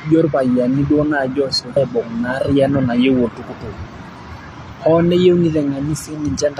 ijo irpayiani duo naji enkariano naewuo o neyieu nitengeni sinye